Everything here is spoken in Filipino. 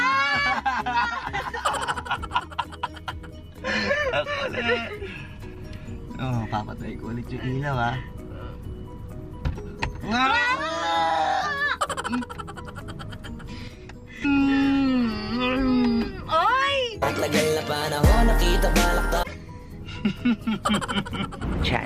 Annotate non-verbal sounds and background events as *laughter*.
*laughs* Oh, papatay ko ulit yung ilaw ha? Ah! Matagal na panahon, nakita balakta *laughs*